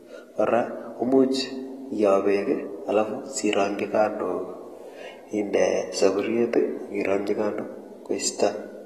kora komuch ioi beek alafu siirongji kando koisto